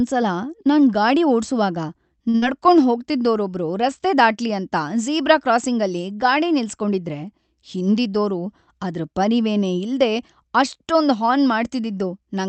ನಾನ್ ಗಾಡಿ ಓಡ್ಸುವಾಗ ನಡ್ಕೊಂಡ್‌ ಹೋಗ್ತಿದ್ದೋರೊಬ್ರು ರಸ್ತೆ ದಾಟ್ಲಿ ಅಂತ ಜೀಬ್ರಾ ಕ್ರಾಸಿಂಗಲ್ಲಿ ಗಾಡಿ ನಿಲ್ಸ್‌ಕೊಂಡಿದ್ರೆ ಹಿಂದಿದ್ದೋರು ಅದ್ರ್‌ ಪರಿವೆನೇ ಇಲ್ದೇ ಅಷ್ಟೊಂದ್‌ ಹಾರ್ನ್‌ ಮಾಡ್ತಿದ್ದಿದ್ದು ನಂಗ್